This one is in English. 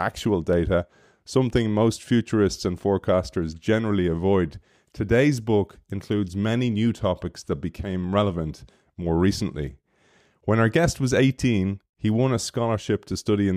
actual data, something most futurists and forecasters generally avoid, today's book includes many new topics that became relevant more recently. When our guest was 18, he won a scholarship to study in